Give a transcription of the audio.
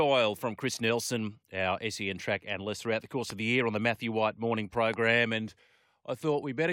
oil from Chris Nelson, our SEN track analyst, throughout the course of the year on the Matthew White Morning Program, and I thought we better